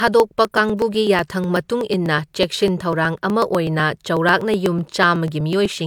ꯊꯥꯗꯣꯛꯄ ꯀꯥꯡꯕꯨꯒꯤ ꯌꯥꯊꯪ ꯃꯇꯨꯡ ꯏꯟꯅ ꯆꯦꯛꯁꯤꯟ ꯊꯧꯔꯥꯡ ꯑꯃ ꯑꯣꯏꯅ ꯆꯥꯎꯔꯥꯛꯅ ꯌꯨꯝ ꯆꯥꯝꯃꯒꯤ ꯃꯤꯑꯣꯢꯁꯤꯡ